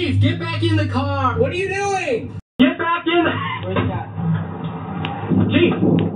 Chief, get back in the car. What are you doing? Get back in the... Chief.